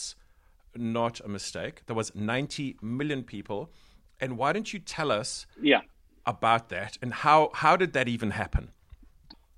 not a mistake. There was 90 million people. And why don't you tell us yeah. about that and how, how did that even happen?